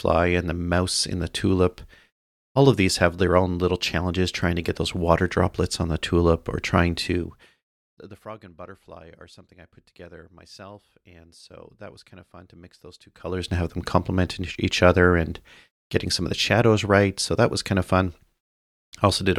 and the mouse in the tulip. All of these have their own little challenges, trying to get those water droplets on the tulip, or trying to. The frog and butterfly are something I put together myself, and so that was kind of fun to mix those two colors and have them complement each other and getting some of the shadows right. So that was kind of fun. I also did